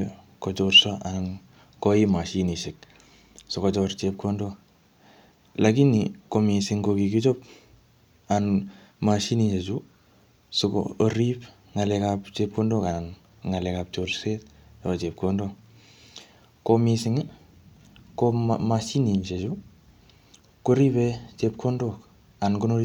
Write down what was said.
kochorso anan koim mashinishek sikochor chepondok. Lakini ko missing ko kikichop anan mashinishek chu, sikorip ng'akelap chepkodok anan ng'alekap chorset nebo chepkondok. Ko missing, ko ma-mashinishek chu, koribe chepkondok anan konori